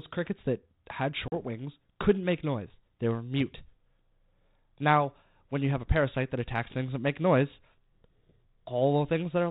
crickets that had short wings couldn't make noise. They were mute. Now, when you have a parasite that attacks things that make noise, all the things that are